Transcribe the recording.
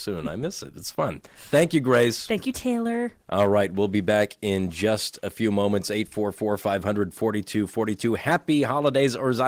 soon. I miss it. It's fun. Thank you, Grace. Thank you, Taylor. All right. We'll be back in just a few moments. 844 500 4242. Happy holidays, or as I